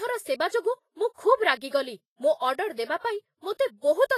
ସେବା ଯୋଗୁଁ ମୁଁ ଖୁବ୍ ରାଗିଗଲି। ମୋ ଅର୍ଡର୍ ଦେବା ପାଇଁ ମୋତେ ବହୁତ